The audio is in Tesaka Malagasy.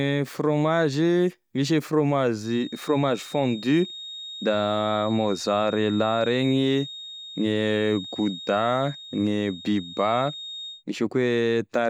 frômazy: misy e frômazy frômazy fondu, da mozzarella regny, gne gouda, gne biba, misy ao koa e